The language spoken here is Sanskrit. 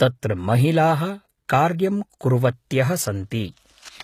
तत्र महिलाः कार्यं कुर्वत्यः सन्ति